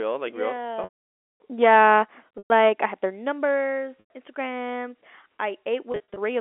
real? Like yeah. real? Yeah, like I have their numbers, their Instagrams. I ate with three